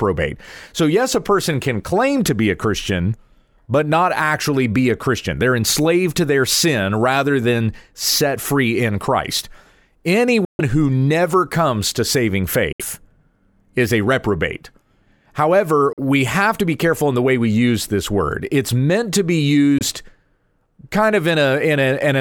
reprobate. So, yes, a person can claim to be a Christian but not actually be a Christian. They're enslaved to their sin rather than set free in Christ. Anyone who never comes to saving faith is a reprobate. However, we have to be careful in the way we use this word. It's meant to be used kind of in a in, a, in